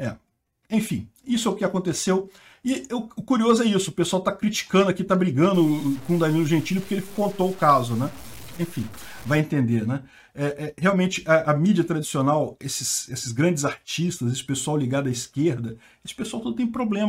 É. Enfim, isso é o que aconteceu. E eu, o curioso é isso, o pessoal está criticando aqui, está brigando com o Danilo Gentili porque ele contou o caso, né? Enfim vai entender, né? É, é, realmente, a, a, mídia tradicional, esses, esses grandes artistas, esse pessoal ligado à esquerda, esse pessoal todo tem problema